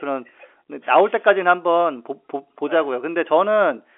그런 나올 때까지는 한번 보, 보 자고요 네. 근데 저는